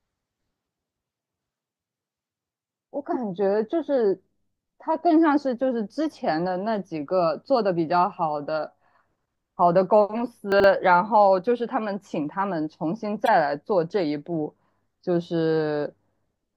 我感觉就是它更像是就是之前的那几个做的比较好的好的公司，然后就是他们请他们重新再来做这一步，就是